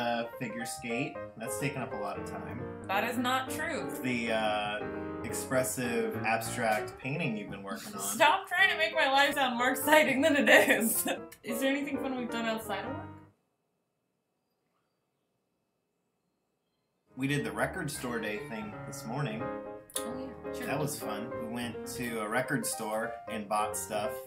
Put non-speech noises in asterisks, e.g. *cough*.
to figure skate. That's taken up a lot of time. That is not true. The uh, expressive abstract painting you've been working on. Stop trying to make my life sound more exciting than it is. *laughs* is there anything fun we've done outside of work? we did the record store day thing this morning. Oh, yeah. Sure. That was fun. We went to a record store and bought stuff